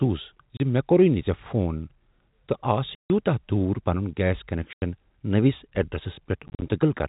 افسوس زِ مےٚ کوٚرےنہٕ ژےٚ فون تہٕ آس یوتاہ دوٗر پنُن گیس کینکشن نٔوس ایڈرسس پیٹھ منتقل